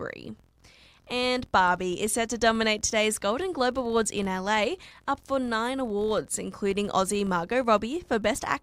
February. And Barbie is set to dominate today's Golden Globe Awards in LA, up for nine awards, including Aussie Margot Robbie for Best